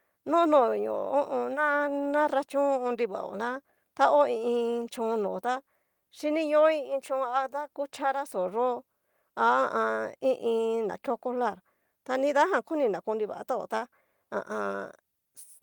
nonoño ho o on. na nanrachón konrivao na ta ho i iin chón no tá xhiniño i iin chón ada cuchara xó yo'o, ha a an i iin na keo kolar, ta nidajan koni na konrivatao tá ha a an.